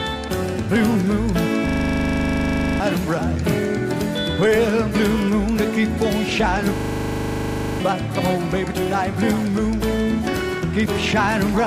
blue moon, shining bright. Well, blue moon, they keep on shining back, come on, baby, tonight. Blue moon, keep shining